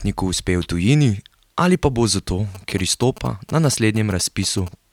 umetniku uspe v tujini, ali pa bo zato, ker izstopa, na naslednjem razpisu